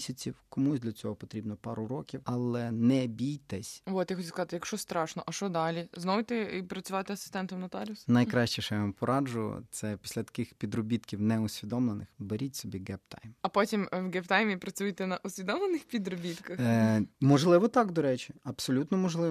місяців, комусь для цього потрібно пару років, але не бійтесь. От я хотів сказати, якщо страшно, а що далі? Знову йти працювати асистентом нотаріуса? Найкраще, що я вам пораджу, це після таких підробітків неусвідомлених. Беріть собі гептайм. А потім е, в гептаймі працюйте на усвідомлених підробітках. Е, Можливо. Можливо, так, до речі, абсолютно можливо.